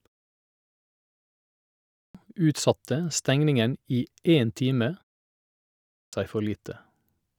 utsatte stengningen i én time, seg for lite.